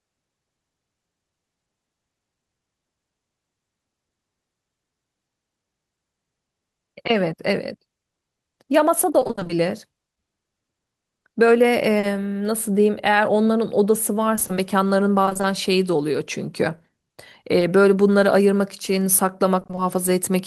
Evet, evet. Ya masa da olabilir. Böyle e, nasıl diyeyim? Eğer onların odası varsa mekanların bazen şeyi de oluyor çünkü. E, böyle bunları ayırmak için, saklamak, muhafaza etmek